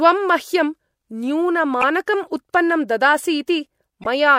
त्वं मह्यं न्यूनमानकम् उत्पन्नं ददासि इति मया